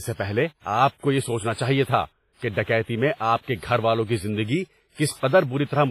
سے پہلے آپ کو یہ سوچنا چاہیے تھا کہ ڈکیتی میں آپ کے گھر والوں کی زندگی کس قدر بری طرح